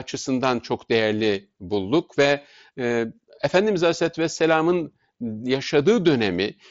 açısından çok değerli bulduk ve e, Efendimiz Aleyhisselatü Vesselam'ın yaşadığı dönemi